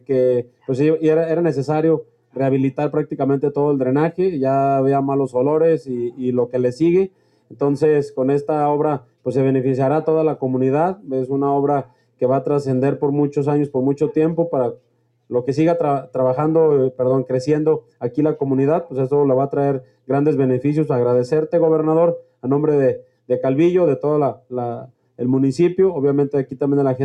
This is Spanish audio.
que pues, era, era necesario rehabilitar prácticamente todo el drenaje, ya había malos olores y, lo que le sigue. Entonces, con esta obra, pues se beneficiará toda la comunidad. Es una obra que va a trascender por muchos años, por mucho tiempo, para lo que siga trabajando, eh, perdón, creciendo aquí la comunidad, pues eso le va a traer grandes beneficios. Agradecerte, gobernador, a nombre de, Calvillo, de toda la, la, el municipio. Obviamente aquí también a la